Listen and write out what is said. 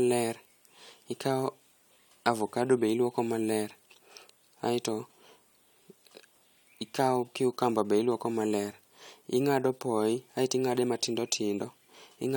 maler ikao avokado be iluoko maler, aito ikao cucumber be iluoko maler, ingado poi aito ingade matindo tindo, ingado